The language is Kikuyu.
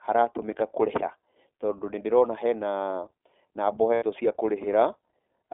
haratũmĩka kũrĩha tondũ nĩndĩrona hena namba